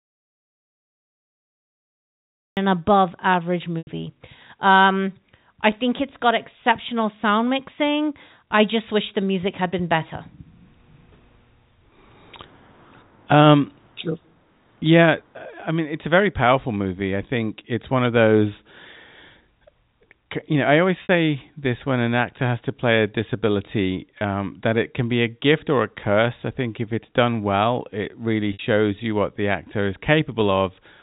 maybe an above average movie um, i think it's got exceptional sound mixing i just wish the music had been better um, sure. Yeah, I mean, it's a very powerful movie. I think it's one of those. You know, I always say this when an actor has to play a disability um, that it can be a gift or a curse. I think if it's done well, it really shows you what the actor is capable of,